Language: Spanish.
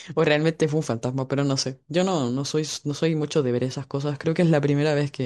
o realmente fue un fantasma, pero no sé. Yo no, no soy, no soy mucho de ver esas cosas. Creo que es la primera vez